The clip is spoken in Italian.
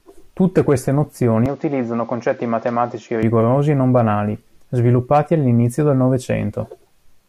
Tutte queste nozioni utilizzano concetti matematici rigorosi e non banali, sviluppati all'inizio del Novecento.